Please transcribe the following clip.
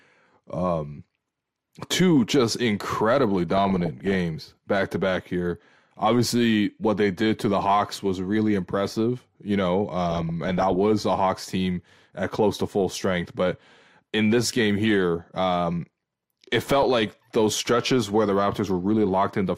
um, two just incredibly dominant games back to back here. Obviously, what they did to the Hawks was really impressive, you know, um, and that was a Hawks team at close to full strength. But in this game here, um, it felt like those stretches where the Raptors were really locked in